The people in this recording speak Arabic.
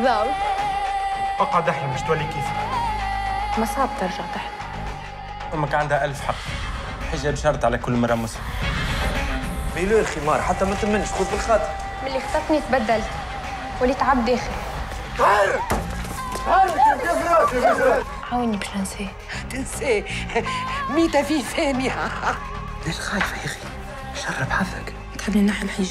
النظام اقعد احلم مش تولي كيفك ما صعب ترجع تحلم امك عندها ألف حق حجاب شرط على كل مره مسلمة بيلو الخمار حتى ما تمنش خذ بالخاطر ملي خطبتني تبدلت وليت عبد داخل عاوني باش ننساه تنساه ميتة في ثانية ليش خايفة يا أخي؟ شرب حظك تحبني نحي الحجاب